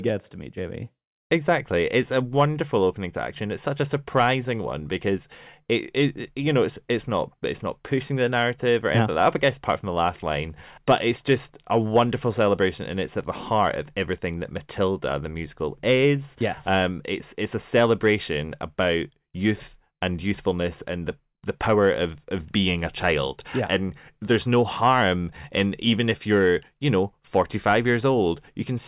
gets to me, Jamie. Exactly. It's a wonderful opening to action. It's such a surprising one because it, it you know, it's it's not it's not pushing the narrative or anything yeah. like that, I guess apart from the last line. But it's just a wonderful celebration and it's at the heart of everything that Matilda the musical is. Yes. Um it's it's a celebration about youth and youthfulness and the the power of of being a child. Yeah. And there's no harm in even if you're, you know, 45 years old, you can